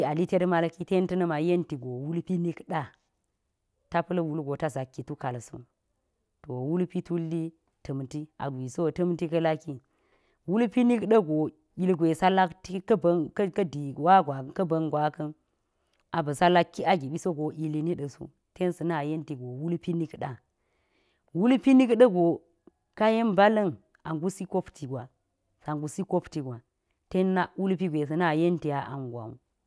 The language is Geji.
alitek malki ten tana yenti go wal pi rik da̱a ta pa̱l wulgo ta zakki tukal so. To welpi tulli ta̱mtiso tamti ka laki. Wulpi nik ɗe̱ go ilgwe sa laki ka ba̱n gwaka̱n aba̱sa lakiagibi sogi ilimi ɗa̱so ten sa̱ na yentigo wulpi nik ɗa. Walpi nikɗa̱ga ka yen mbda̱n ongusi koptigwa sa ngusi kapti gwa ten nak wulpi gwe sara yenti aangwawu